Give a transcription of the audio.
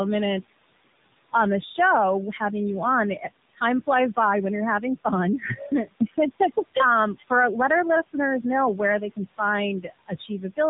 of minutes, on the show, having you on. Eh, time flies by when you're having fun. um, for let our listeners know where they can find achievability,